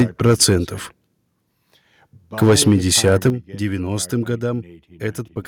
20%. К 80-м, 90-м годам этот